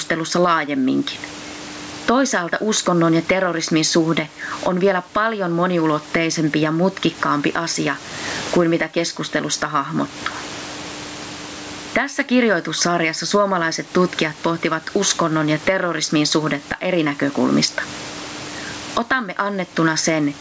keskustelussa laajemminkin. Toisaalta uskonnon ja terrorismin suhde on vielä paljon moniulotteisempi ja mutkikkaampi asia kuin mitä keskustelusta hahmottuu. Tässä kirjoitussarjassa suomalaiset tutkijat pohtivat uskonnon ja terrorismin suhdetta eri näkökulmista. Otamme annettuna sen,